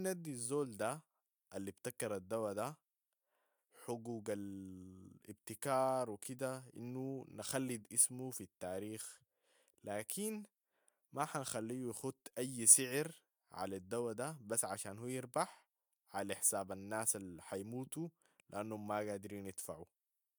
ندي الزول ده الابتكر الدواء ده حقوق الابتكار وكده، انو نخلد اسمه في التاريخ، لكن ما حنخليه يخت اي سعر على الدوة ده بس عشان هو يربح على حساب الناس الحيموتوا لانهم ما قادرين يدفعوا.